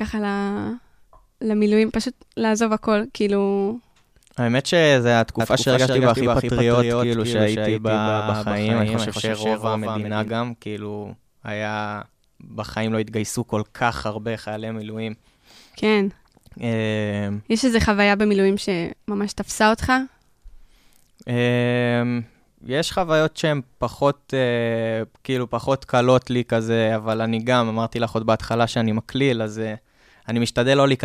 ככה ל... למילואים? פשוט לעזוב הכל, כאילו... האמת שזו התקופה שהרגשתי בה הכי פטריוט, כאילו, שהייתי בה בחיים. אני חושב שרוב המדינה גם, כאילו, היה... בחיים לא התגייסו כל כך הרבה חיילי מילואים. כן. אה, יש איזו חוויה במילואים שממש תפסה אותך? אה, יש חוויות שהן פחות, אה, כאילו, פחות קלות לי כזה, אבל אני גם, אמרתי לך עוד בהתחלה שאני מקליל, אז אה, אני משתדל לא